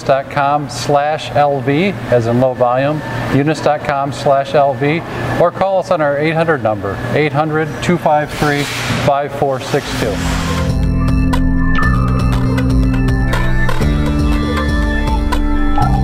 unist.com slash LV, as in low volume, unist.com slash LV, or call us on our 800 number, 800 253 5462.